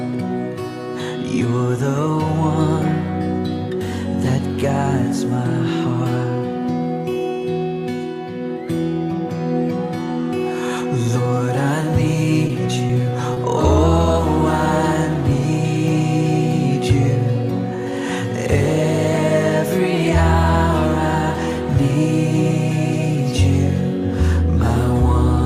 You're the one that guides my heart.